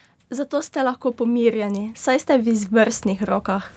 Zato ste lahko pomirjeni, saj ste v izvrstnih rokah!